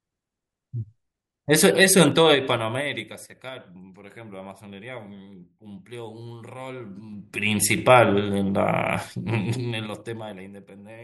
Eso, eso en toda Hispanoamérica, si acá, mm, por ejemplo, la masonería mm, cumplió un rol mm, principal en la, en los temas de la independencia